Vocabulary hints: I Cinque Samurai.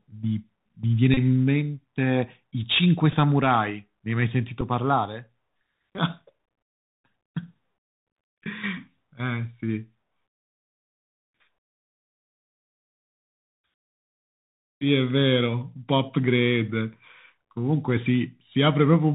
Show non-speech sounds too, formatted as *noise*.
mi, mi viene in mente I Cinque Samurai. Ne hai mai sentito parlare? *laughs* Eh sì, sì, è vero, un po' upgrade. Comunque sì, si apre proprio un